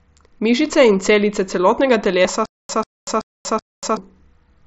Mišice in celice celotnega telesa